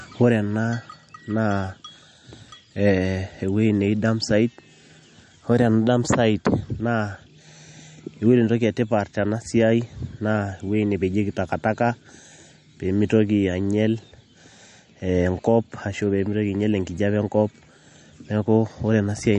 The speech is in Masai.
Ore ena naa ee ewueji naji dump site ore dumpsite naa ore entoki etipat tena siai naa ewueji nepejieki takataka pee mitoki ainyial enkop arashu pee mitoki ainyial enkijape enkop, neeku ore ena siai